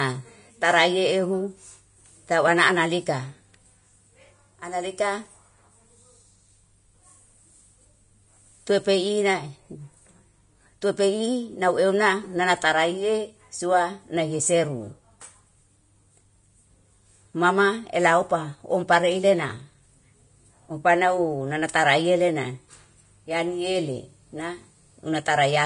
taraie ehu tawana ana analika, analika tuepeina tuepe i nauewna nana taraie sua naiheseru, mama elaupa omparilena omaprinau nanatarie lena. Yaniele na unatara